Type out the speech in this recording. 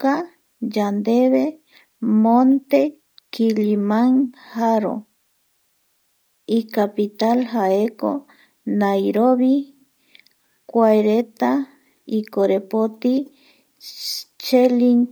yandeve monte kiliman jaro icapital jaeko nairovi kuaereta icorepoti chelin